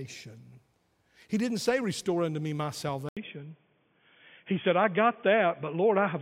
He didn't say, Restore unto me my salvation. He said, I got that, but Lord, I have